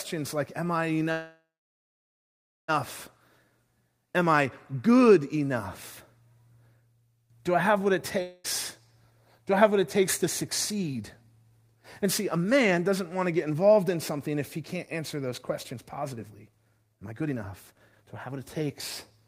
questions like, Am I enough? Am I good enough? Do I have what it takes? Do I have what it takes to succeed? And see, a man doesn't want to get involved in something if he can't answer those questions positively. Am I good enough? Do I have what it takes?